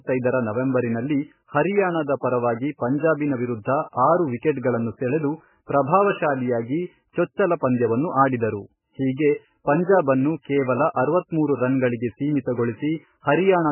ಎಪ್ಪತ್ತೈದರ ನವೆಂಬರಿನಲ್ಲಿ ಹರಿಯಾಣದ ಪರವಾಗಿ ಪಂಜಾಬಿನ ವಿರುದ್ಧ ಆರು ವಿಕೆಟ್ಗಳನ್ನು ಸೆಳೆದು ಪ್ರಭಾವಶಾಲಿಯಾಗಿ ಚೊಚ್ಚಲ ಪಂದ್ಯವನ್ನು ಆಡಿದರು, ಹೀಗೆ ಪಂಜಾಬ್ ಅನ್ನು ಕೇವಲ ಅರವತ್ಮೂರು ರನ್ಗಳಿಗೆ ಸೀಮಿತಗೊಳಿಸಿ ಹರಿಯಾಣದ